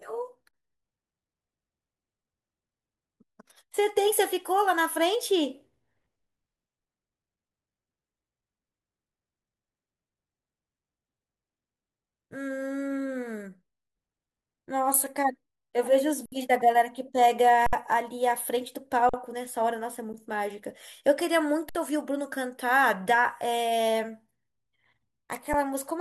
Você tem? Você ficou lá na frente? Hum. Nossa, cara, eu vejo os vídeos da galera que pega ali à frente do palco nessa hora, nossa, é muito mágica. Eu queria muito ouvir o Bruno cantar da, é, aquela música, como